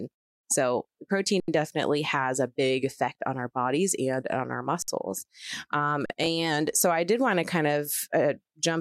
So protein definitely has a big effect on our bodies and on our muscles. Um, and so I did want to kind of uh, jump